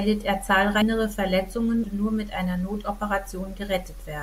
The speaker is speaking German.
erlitt er zahlreiche innere Verletzungen nur mit einer Notoperation gerettet